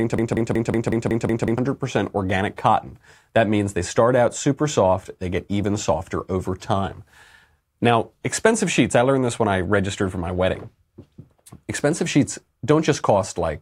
100% organic cotton. That means they start out super soft, they get even softer over time. Now, expensive sheets, I learned this when I registered for my wedding expensive sheets don't just cost like